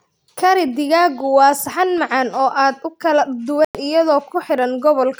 Curry digaaggu waa saxan macaan oo aad u kala duwan iyadoo ku xiran gobolka.